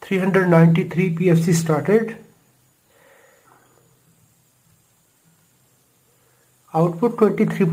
393 PFC started output